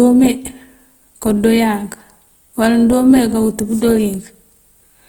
doome kadoyáank wala ndoome kawëţ yink.